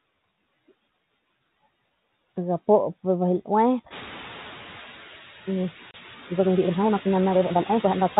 gapup be lueo pa que gapup bi ganau nda dpay